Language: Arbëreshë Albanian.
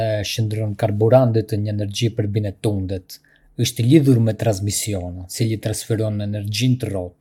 e shndërron karburantin në energji për bine tundet. Është i lidhur me transmissiona, i cili transferon energjinë te rrotat,